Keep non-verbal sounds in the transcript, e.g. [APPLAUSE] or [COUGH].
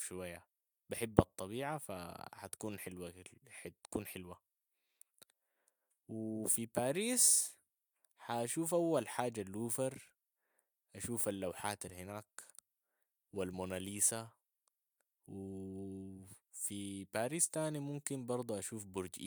شوية، بحب [NOISE] الطبيعة فحتكون حلوة كل- حت- كون حلوة و في باريس [NOISE] حاشوف اول حاجة اللوفر، حشوف اللوحات الهناك و الموناليسا و في باريس ثاني ممكن برضو اشوف برج